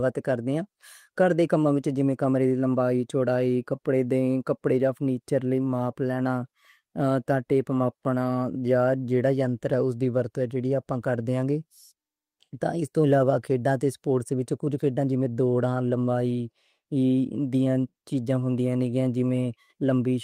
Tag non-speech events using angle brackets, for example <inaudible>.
<unintelligible> کر دے کمرے وچ بے لمبائی چوڑائی کپڑے دے فرنیچر نوں ماپ لینا تاں ٹیپ ماپندا جیڑا ینتر ہے اس دی برتوں جیڑی اپاں کر دیں گی۔ اس دا علاوہ کھیڈاں تے سپورٹس وچ کچھ کھیڈاں جیویں توڑاں لمبائی دیاں ہون چیزاں ہندیاں نیں، جیویں لمبی